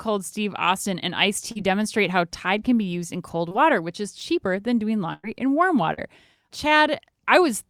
Cold Steve Austin and Ice T demonstrate how Tide can be used in cold water, which is cheaper than doing laundry in warm water. Chad, I was